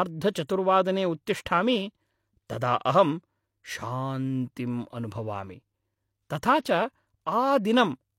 सार्धचतुर्वादने उत्तिष्ठामि तदा अहं शान्तिम् अनुभवामि, तथा च आदिनम्